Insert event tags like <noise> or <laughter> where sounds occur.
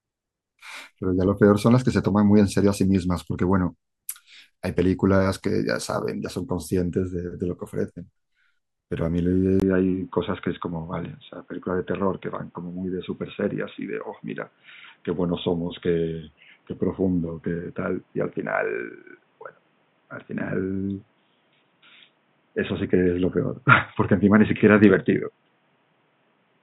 pero ya lo peor son las que se toman muy en serio a sí mismas, porque bueno. hay películas que ya saben, ya son conscientes de, de lo que ofrecen. Pero a mí le- hay cosas que es como, vale, o sea, películas de terror que van como muy de súper serias y de, oh, mira, qué buenos somos, qué, qué profundo, qué tal. Y al final, bueno, al final eso sí que es lo peor, <laughs> porque encima ni siquiera es divertido.